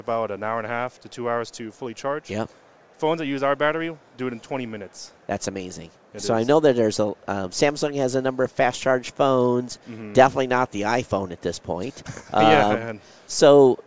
about an hour and a half to two hours to fully charge. Yeah phones that use our battery do it in 20 minutes. That's amazing. It so is. I know that there's a um, Samsung has a number of fast charge phones. Mm-hmm. Definitely not the iPhone at this point. Um, man. So